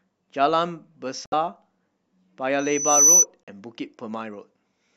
Jalan Berseh Paya Lebar Road and Bukit Road